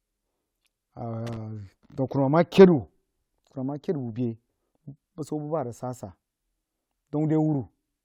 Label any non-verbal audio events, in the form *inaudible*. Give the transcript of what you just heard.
*hesitation* daun kurumam mah kəid whu kurumam mah kəid wuh be busan buba arig sah-sah daun rewuru,